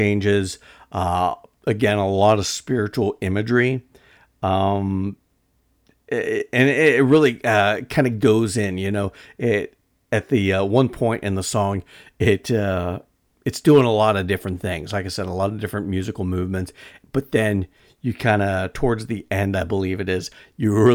changes, uh, again, a lot of spiritual imagery. Um, and it really uh, kind of goes in, you know, it at the uh, one point in the song, it uh, it's doing a lot of different things. Like I said, a lot of different musical movements. But then you kind of, towards the end, I believe it is, you really